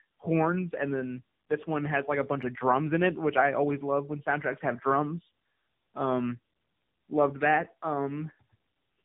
horns, and then this one has like a bunch of drums in it, which I always love when soundtracks have drums. Um, loved that. Um,